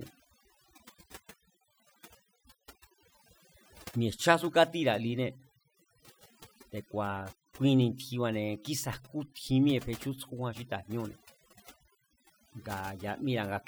mi̱e̱jchasú katíra̱ liné. Te̱ku̱a̱ kui ni̱tjinba̱ne̱ kísa̱ jkú tjín míée̱ fechú tsjújan xí ta̱jñúne̱, ngaa̱ ya̱ míra̱ nga